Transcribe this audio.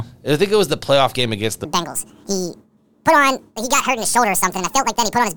I think it was the playoff game against the Bengals. He put on like he got hurt in his shoulder or something, and I felt like then he put on his